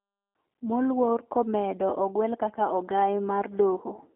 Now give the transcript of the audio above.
Moluor Komedo ogwel kaka ogaye mar doho